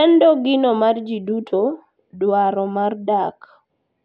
kendo gino ma ji duto dwaro mar dak,